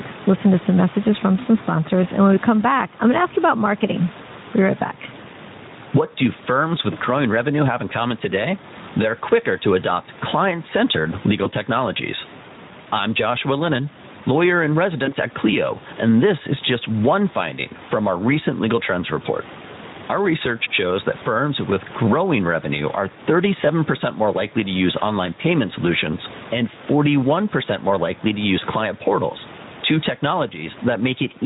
listen to some messages from some sponsors, and when we come back, I'm going to ask you about marketing. Be right back. What do firms with growing revenue have in common today? They're quicker to adopt client centered legal technologies. I'm Joshua Lennon, lawyer in residence at Clio, and this is just one finding from our recent Legal Trends report. Our research shows that firms with growing revenue are 37% more likely to use online payment solutions and 41% more likely to use client portals, two technologies that make it